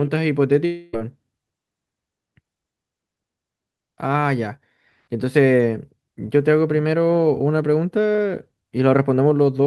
preguntas hipotéticas, weón. Ah, ya. Entonces, yo te hago primero una pregunta y lo respondemos los